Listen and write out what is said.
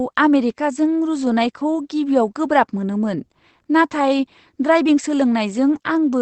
आमेरिकाजों रुजुनायखौ गिबियाव गोब्राब मोनोमोन, नाथाय ड्राइभिं सोलोंनायजों, आंबो